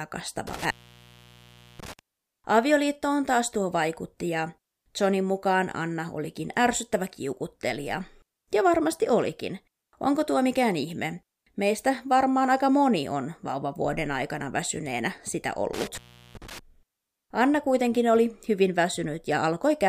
rakastava Avioliittoon taas tuo vaikutti ja Johnin mukaan Anna olikin ärsyttävä kiukuttelija. Ja varmasti olikin – Onko tuo mikään ihme? Meistä varmaan aika moni on vauvavuoden aikana väsyneenä sitä ollut. Anna kuitenkin oli hyvin väsynyt ja alkoi